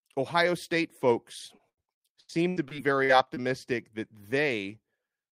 Ohio State folks seem to be very optimistic that they